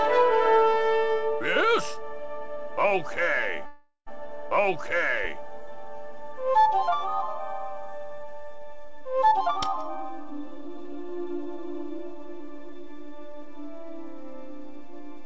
Okay. Okay.